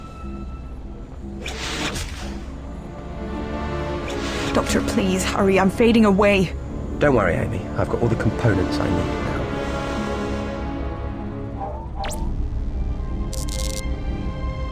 Please, hurry, I'm fading away. Don't worry, Amy. I've got all the components I need.